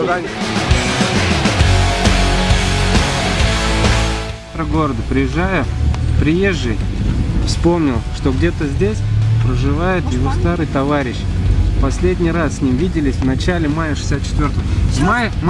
Про города приезжая, приезжий вспомнил, что где-то здесь проживает его старый товарищ. Последний раз с ним виделись в начале мая 64-го. В мая